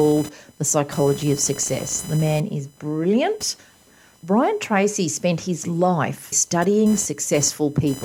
called The Psychology of Success. The man is brilliant. Brian Tracy spent his life studying successful people.